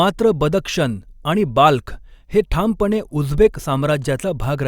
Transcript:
मात्र, बदक्षन आणि बाल्ख हे ठामपणे उझबेक साम्राज्याचा भाग